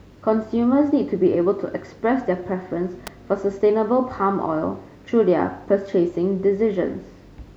consumers need to be able to express their preference for sustainable palm oil through their purchasing decisions